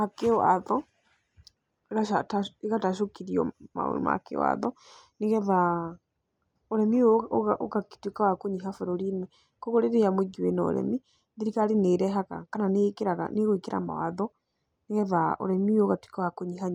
kĩwatho, ĩgatacũkĩrio maũndũ ma kĩwatho, nĩgetha ũremi ũyũ ũgagĩtuĩka wa kũnyiha bũrũri-inĩ. Kũguo rĩrĩa mũingĩ wĩ na ũremi, thirikari nĩ ĩrehaga kana nĩ ĩkĩraga, nĩ ĩgwĩkĩra mawatho nĩgetha ũremi ũyũ ũgatuĩka wa kũnyihanyiha